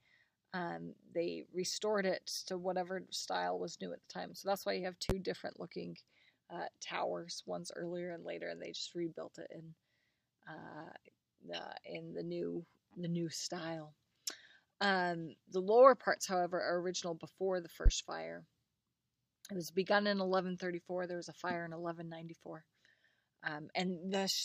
Um, they restored it to whatever style was new at the time. So that's why you have two different looking uh, towers. One's earlier and later, and they just rebuilt it in uh, the, uh, in the new the new style. Um, the lower parts, however, are original before the first fire. It was begun in 1134. There was a fire in 1194. Um, and the,